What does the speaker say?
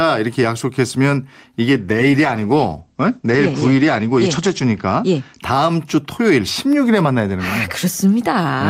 이렇게 약속했으면 이게 내일이 아니고 어? 내일 예, 9일이 예. 아니고 이 예. 첫째 주니까 예. 다음 주 토요일 16일에 만나야 되는 아, 거예요. 아, 그렇습니다.